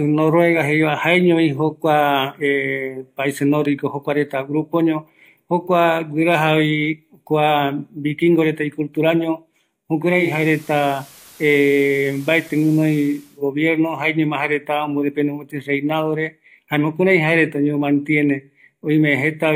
nordico jei supeva, kua guiraja kua iyɨpɨ reta jekoño, jaeko